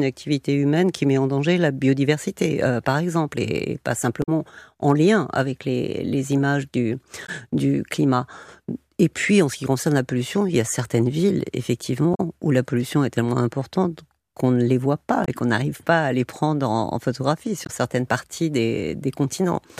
activité humaine qui met en danger la biodiversité, euh, par exemple, et, pas simplement en lien avec les, les images du, du climat. Et puis, en ce qui concerne la pollution, il y a certaines villes, effectivement, où la pollution est tellement importante qu'on ne les voit pas et qu'on n'arrive pas à les prendre en, en photographie sur certaines parties des, des, continents.